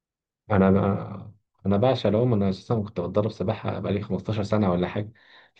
انا بقى انا بعشق العوم انا اساسا كنت بتدرب سباحه بقالي 15 سنه ولا حاجه